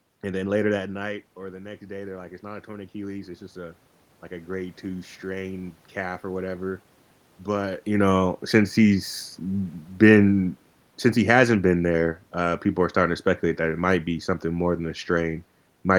And then later that night or the next day, they're like, it's not a torn Achilles. It's just a, like a grade two strained calf or whatever. But, you know, since he's been, since he hasn't been there, uh, people are starting to speculate that it might be something more than a strain, might